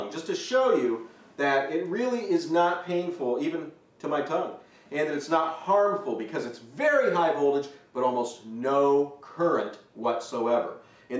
just to show you that it really is not painful, even to my tongue, and that it's not harmful because it's very high voltage, but almost no current whatsoever. And